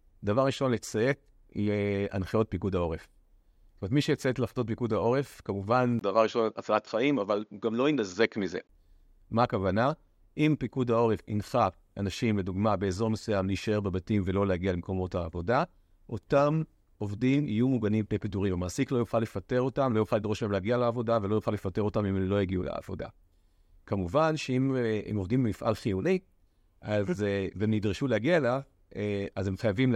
דבר ראשון, לציית להנחיות פיקוד העורף. זאת אומרת, מי שיציית להפתות פיקוד העורף, כמובן, דבר ראשון, הצלת חיים, אבל הוא גם לא ינזק מזה. מה הכוונה? אם פיקוד העורף הנחה אנשים, לדוגמה, באזור מסוים להישאר בבתים ולא להגיע למקומות העבודה, אותם עובדים יהיו מוגנים מפני פיטורים. המעסיק לא יוכל לפטר אותם, לא יוכל לדרוש מהם להגיע לעבודה, ולא יוכל לפטר אותם אם הם לא יגיעו לעבודה. כמובן שאם אה, הם עובדים במפעל חיוני, אז, אה, הם נדרשו להגיע אליו, אה, אז הם חייבים